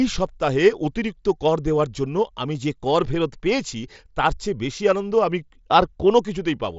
সপ্তাহে অতিরিক্ত কর দেওয়ার জন্য আমি যে কর ফেরত পেয়েছি তার চেয়ে বেশি আনন্দ আমি আর কোনও কিছুতেই পাব